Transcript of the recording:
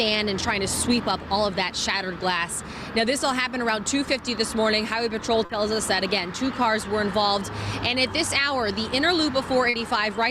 sand and trying to sweep up all of that shattered glass. Now, this all happened around 2.50 this morning. Highway Patrol tells us that, again, two cars were involved. And at this hour, the inner loop of 485 right